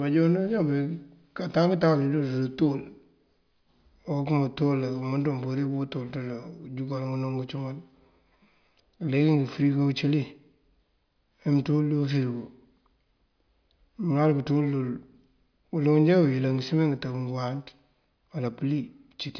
banjoon joojá kantan këtan wël dí utul okëma tul wël umënţ wun mëmpurir puwët wul ţël ujúkan ngënú ngëcumal. Leegi ngëfurigo ucëli, amënţú wël dí ufërigo, ŋal kënţú dël uloŋ joo uyëlan ngësemen ngëtëb ngëwáanţ wala pëlí ţí dí